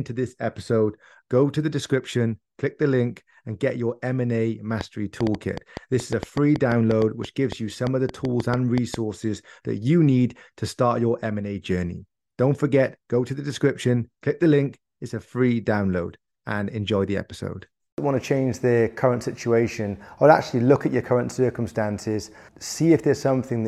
into this episode, go to the description, click the link, and get your M&A Mastery Toolkit. This is a free download which gives you some of the tools and resources that you need to start your M&A journey. Don't forget, go to the description, click the link. It's a free download and enjoy the episode want to change their current situation, I would actually look at your current circumstances, see if there's something